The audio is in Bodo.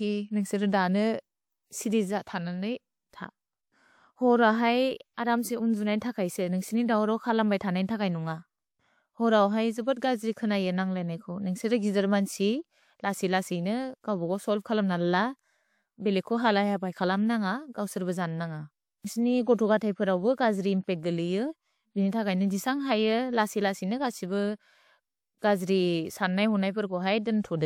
कि न्îन्ग्सिर दने सिदि ज तननै त। होर है अरम्से उन्जु नैन् तकैस्ê, न्îन्ग्सिनि दव्रो कलम्बै तनैन् तकैनुन्ग। होर ओहै जुबत् गज्रि खनैê नन्ग्लैनेको, न्îन्ग्सिर गिजर् मन्छितैê, लसिल सिन्ê, कव्बोगो सोल्व् कलम्नल, बिलेकु हलै हपै कलम् नन्ग, गौ सिर्ब जन् नन्ग। न्îन्ग्सिनि कोथुग तैप रौब गज्रि इम्पेक् गल्êê, बिनि तकैनुन्ग गिजन्ग् हैê, लसिल सिन्ê, कछिब गज्रि सननै होनैप रुकोहै दन्